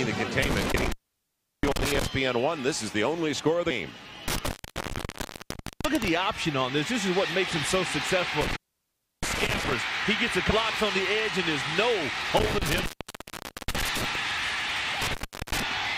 the containment, ESPN1, this is the only score of the game. the option on this. This is what makes him so successful. He gets a couple blocks on the edge, and there's no